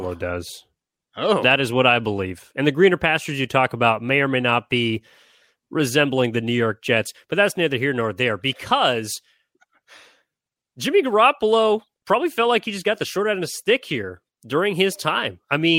Ooh. does. Oh. That is what I believe. And the greener pastures you talk about may or may not be resembling the New York Jets, but that's neither here nor there because Jimmy Garoppolo probably felt like he just got the short end of the stick here during his time. I mean,